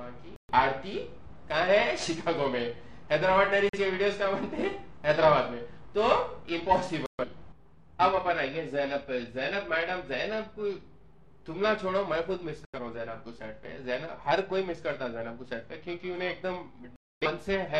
लोग की आरती कहाँ है शिकागो में हैदराबाद टेरिस के वीडियोस कहाँ बनते हैं हैदराबाद में तो इम्पॉसिबल अब अपन आइए जैनब पर जैनब मैडम जैनब को तुम ना छोड़ो मैं खुद मिस रहा हूँ जैनब को सेट पे जैनब हर कोई मिस करता है जैनब को सेट पे क्योंकि उन्हें एकदम वन से है